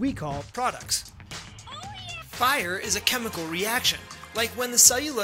we call products. Fire is a chemical reaction, like when the cellulose